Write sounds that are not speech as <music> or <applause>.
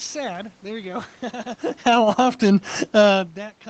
sad. There you go. <laughs> How often uh, that comes